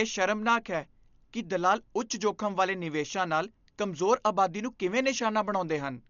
ਇਹ ਸ਼ਰਮਨਾਕ ਹੈ ਕਿ ਦਲਾਲ ਉੱਚ ਜੋਖ਼ਮ ਵਾਲੇ ਨਿਵੇਸ਼ਾਂ ਨਾਲ ਕਮਜ਼ੋਰ ਆਬਾਦੀ ਨੂੰ ਕਿਵੇਂ ਨਿਸ਼ਾਨਾ ਬਣਾਉਂਦੇ ਹਨ।